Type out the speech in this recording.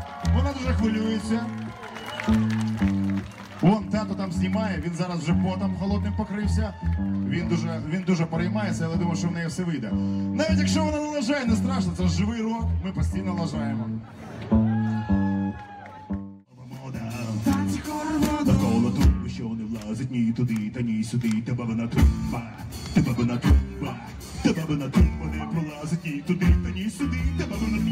Вона дуже хвилюється. Вон тато там знімає, він зараз вже потом холодним покрився. Він дуже він дуже переймається, але думаю, що в неї все вийде. Навіть якщо вона налажає, не страшно, це живий рок, ми постійно лажаємо. затніє туди, та ні сюди, та бабина трумба, та бабина трумба, та бабина трумба не пролазить ні туди, та ні сюди, та бабина